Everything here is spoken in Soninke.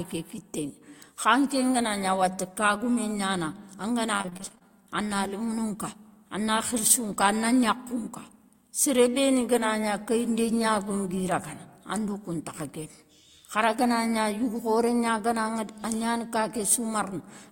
ké kité gna. Khanké ngana gna wathia kagoumé ganaŋa angana guiri, a na lémounou nka, a na khirssou nka, a na gnakhou nka, séré béni, gana gna kéyindé gnagou ngui ragana a ndo kou ntakha guémé. Hara gana gna yougou khoré gna ganaŋa dé a gnana ka ké sou marana,